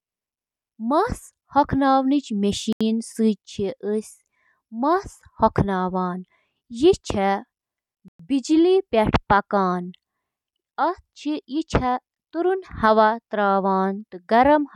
hair dryer, چُھ اکھ electromechanical آلہ یُس نم مَس پیٹھ محیط یا گرم ہوا چُھ وایان تاکہِ